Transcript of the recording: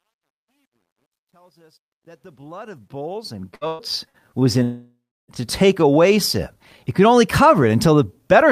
author of Hebrews tells us that the blood of bulls and goats was to take away sin. It could only cover it until the better